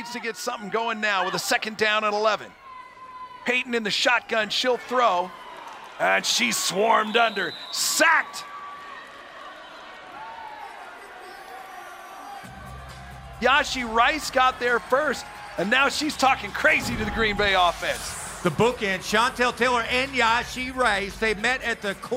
to get something going now with a second down and 11. Peyton in the shotgun, she'll throw. And she swarmed under, sacked. Yahshi Rice got there first, and now she's talking crazy to the Green Bay offense. The bookend, Chantell Taylor and Yahshi Rice, they met at the